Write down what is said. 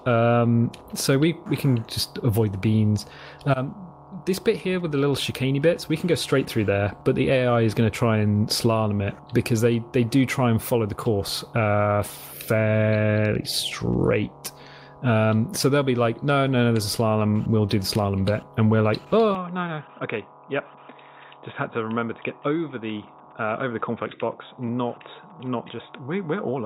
um, so we we can just avoid the beans. Um, this bit here with the little chicaney bits, we can go straight through there, but the AI is going to try and slalom it because they they do try and follow the course uh, fairly straight. Um, so they'll be like, no, no, no, there's a slalom. We'll do the slalom bit, and we're like, oh, no, no, okay, yep. Just had to remember to get over the uh, over the cornflakes box, not not just we, we're all